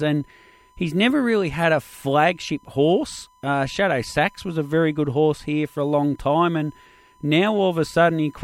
And he's never really had a flagship horse. Uh, Shadow Sachs was a very good horse here for a long time. And now all of a sudden